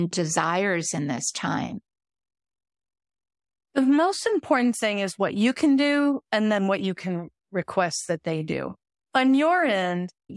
desires? others in this time? The most important thing is what you can do and then what you can request that they do. On your end,